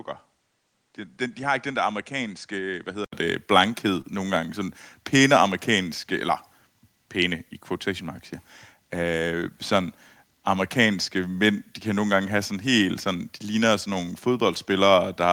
dukker. De, den, de har ikke den der amerikanske, hvad hedder det, blankhed nogle gange. Sådan pæne amerikanske, eller pæne i quotation marks, ja. Uh, sådan amerikanske mænd, de kan nogle gange have sådan helt sådan, de ligner sådan nogle fodboldspillere,